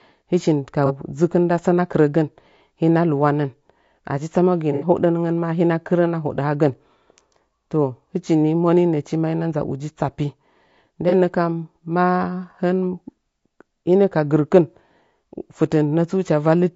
hɨchim ka dzɨkin ndasən tsamagatɨna hoɗəngən mahɨna kɨrdi a hoɗə a hagən to hɨchi ni moninəchi maina nza uji tsapi nden nəkam ma hɨn hɨna ka gɨrkin fɨtən nətsu hɨcha vallitine